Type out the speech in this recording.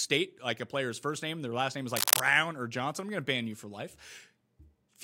state like a player's first name, their last name is like Brown or Johnson, I'm going to ban you for life.